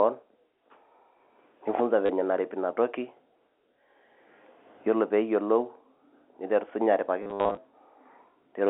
keon, nifunza venye narip ina toki, iyiolo pee eyiolou neiteru sii ninye aripaki keon, neiteru